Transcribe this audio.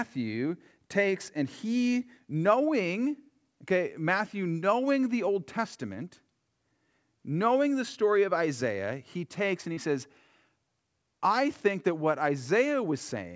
Matthew takes and he, knowing, okay, Matthew, knowing the Old Testament, knowing the story of Isaiah, he takes and he says, I think that what Isaiah was saying